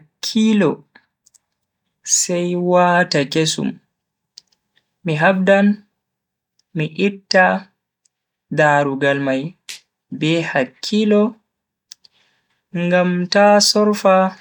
hakkilo sai wata kesum. Mi habdan MI itta darugal mai be hakkilo ngam ta sorfa